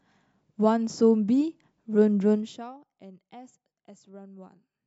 Wan Soon Bee Run Run Shaw and S Iswaran